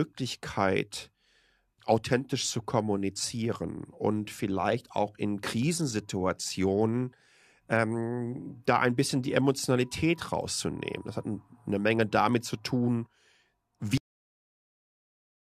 Möglichkeit, authentisch zu kommunizieren und vielleicht auch in Krisensituationen ähm, da ein bisschen die Emotionalität rauszunehmen. Das hat eine Menge damit zu tun, wie